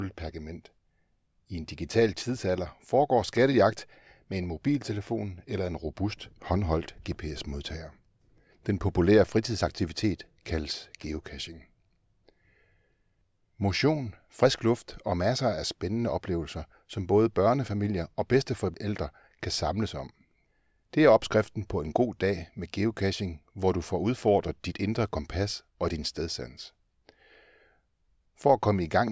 pergament. I en digital tidsalder foregår skattejagt med en mobiltelefon eller en robust håndholdt GPS-modtager. Den populære fritidsaktivitet kaldes geocaching. Motion, frisk luft og masser af spændende oplevelser, som både børnefamilier og bedsteforældre kan samles om. Det er opskriften på en god dag med geocaching, hvor du får udfordret dit indre kompas og din stedsans. For at komme i gang